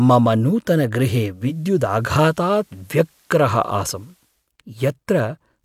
मम नूतनगृहे विद्युदाघातात् व्यग्रः आसं, यत्र